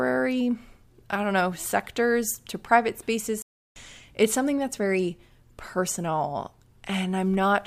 I don't know sectors to private spaces it's something that's very personal and I'm not